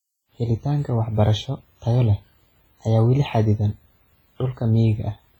Helitaanka waxbarasho tayo leh ayaa weli xaddidan dhulka miyiga ah.